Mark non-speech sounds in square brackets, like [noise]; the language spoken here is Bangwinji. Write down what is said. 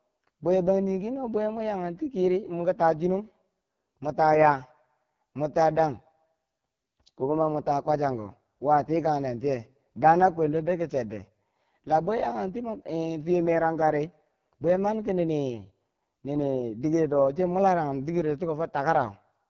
Bwebangjinghe ki no bwe mwe yaken ti kii ri, mwiki ta chinong, mwa taa yhaa, mwa taa dang, kokuma mwa taa kwachangko wo a tikang nen tiye. Daa na kwendo biki cherde la bwe yakenti [hesitation] fiye merangkari bwe man ki nini, nini dikerowo cha mularanghum dikero ti chuko foh takarau